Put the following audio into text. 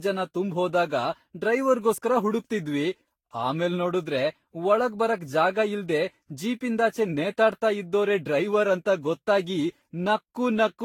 ಜನ ತುಂಬ್ ಹೋದಾಗ ಡ್ರೈವರ್ಗೋಸ್ಕರ ಹುಡುಕ್ತಿದ್ವಿ, ಆಮೇಲ್ನೋಡುದ್ರೆ ಒಳಗ್ಬರಕ್ ಜಾಗ ಇಲ್ದೇ ಜೀಪಿಂದಾಚೆ ನೇತಾಡ್ತಾ ಇದ್ದೋರೇ ಡ್ರೈವರ್ ಅಂತ ಗೊತ್ತಾಗಿ ನಕ್ಕೂ ನಕ್ಕೂ